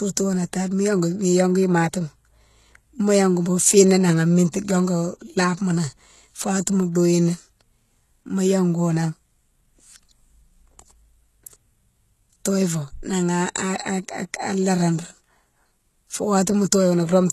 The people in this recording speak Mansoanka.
sourto tade mo yongou iyongou matima, mo yongou mo fina nan an miti diongou labenan fo watima douini mo yongo nan, toye fo nan a larando fou watima ma toyone roumtini